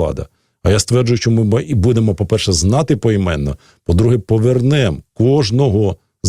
влада. А я стверджую, що ми будемо, по-перше, знати поіменно, по-друге, повернемо кожного